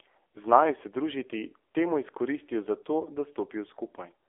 Znajo se družiti, temo izkoristijo za to, da stopijo skupaj.